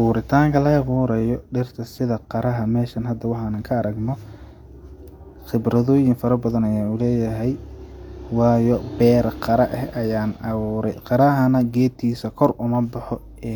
Abuuritanka la abuurayo dhirta sida qaraha meshani hada waxaan ka aragno khibradooyin fara badan ayan uleyahay, waayo beera qara ah ayaan aburay, qaraha nah geedkisa kor umaboxo